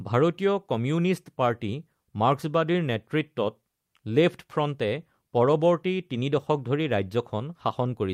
ভাৰতীয় কমিউনিষ্ট পাৰ্টি-মাৰ্ক্সবাদীৰ নেতৃত্বত লেফ্ট ফ্ৰণ্টে পৰৱৰ্তী তিনি দশক ধৰি ৰাজ্যখন শাসন